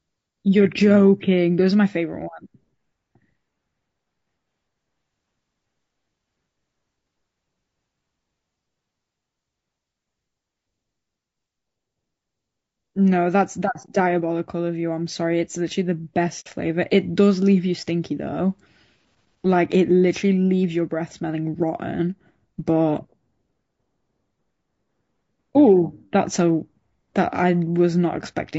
You're joking. Those are my favorite ones. No, that's that's diabolical of you. I'm sorry. It's literally the best flavor. It does leave you stinky though. Like it literally leaves your breath smelling rotten. But oh, that's a that I was not expecting